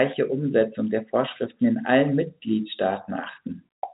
gleiche Umsetzung der Vorschriften in allen Mitgliedstaaten achten.